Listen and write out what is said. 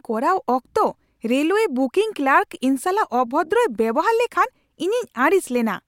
ᱠᱚᱨᱟᱣ ᱚᱠᱛᱚ railway booking clerk ᱤᱧ ᱥᱟᱞᱟᱜ ᱚᱵᱷᱚᱫᱨᱚᱭ ᱵᱮᱣᱦᱟᱨ ᱞᱮᱠᱷᱟᱱ ᱤᱧᱤᱧ ᱟᱹᱲᱤᱥ ᱞᱮᱱᱟ ᱾